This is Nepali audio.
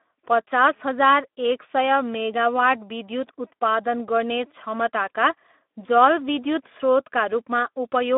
पचास हजार एक सय मेगावाट विद्युत उत्पादन गर्ने क्षमताका जलविद्युत स्रोतका रूपमा उपयोग